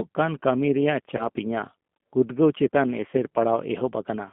ᱠᱟᱱ ᱠᱟᱹᱢᱤ ᱨᱮᱭᱟᱜ ᱪᱟᱯ ᱤᱧᱟᱹᱜ ᱩᱫᱜᱟᱹᱣ ᱪᱮᱛᱟᱱ ᱮᱥᱮᱨ ᱯᱟᱲᱟᱣ ᱮᱦᱚᱵ ᱟᱠᱟᱱᱟ ᱾